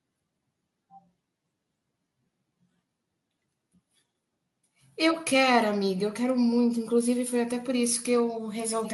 Eu quero, amiga, eu quero muito. Inclusive, foi até por isso que eu resolvi entrar